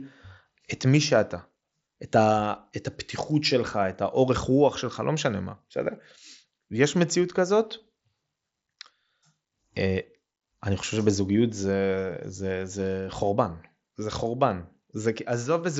את מי שאתה את, ה, את הפתיחות שלך את האורך רוח שלך לא משנה מה בסדר יש מציאות כזאת. אה, אני חושב שבזוגיות זה זה זה חורבן זה חורבן זה עזוב